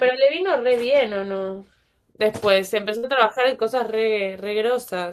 pero le vino re bien, ¿o no? Después empezó a trabajar en cosas re, re grosas.